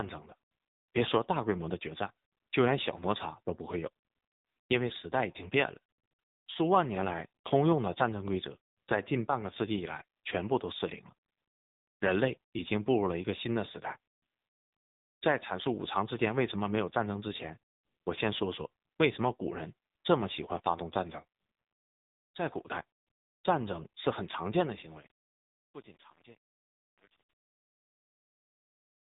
争的，别说大规模的决战，就连小摩擦都不会有，因为时代已经变了。数万年来通用的战争规则，在近半个世纪以来全部都失灵了。人类已经步入了一个新的时代。在阐述五常之间为什么没有战争之前，我先说说为什么古人这么喜欢发动战争。在古代，战争是很常见的行为，不仅常见，而且残酷。屠杀